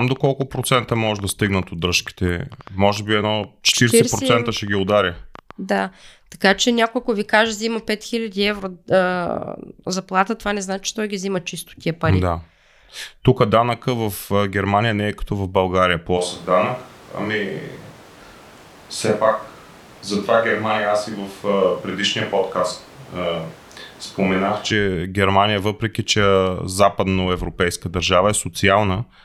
до колко процента може да стигнат удръжките. Може би едно 40%, 40... ще ги ударя. Да. Така че някой, ако ви каже, взима 5000 евро а, заплата, това не значи, че той ги взима чисто тия пари. Да. Тук данъка в Германия не е като в България плосък данък, ами все пак затова Германия, аз и в предишния подкаст а, споменах, че Германия, въпреки че е западноевропейска държава е социална